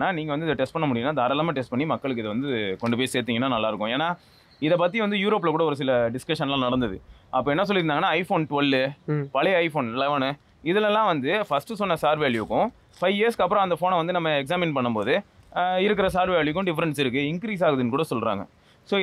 நீங்கள் வந்து இதை டெஸ்ட் பண்ண முடியும்னா தாராளமாக டெஸ்ட் பண்ணி மக்களுக்கு இதை வந்து கொண்டு போய் சேர்த்திங்கன்னா நல்லாயிருக்கும் ஏன்னா இதை பற்றி வந்து யூரோப்பில் கூட ஒரு சில டிஸ்கஷன்லாம் நடந்தது அப்போ என்ன சொல்லியிருந்தாங்கன்னா ஐஃபோன் டுவெல் பழைய ஐஃபோன் லெவனு இதிலலாம் வந்து ஃபஸ்ட்டு சொன்ன சார் வேல்யூக்கும் ஃபைவ் இயர்ஸ்க்கு அப்புறம் அந்த ஃபோனை வந்து நம்ம எக்ஸாமின் பண்ணும்போது இருக்கிற சார் வேல்யூக்கும் டிஃப்ரென்ஸ் இருக்குது இன்க்ரீஸ் ஆகுதுன்னு கூட சொல்கிறாங்க ஸோ